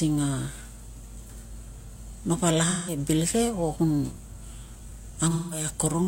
using a no po alak bil ke ko kun akorong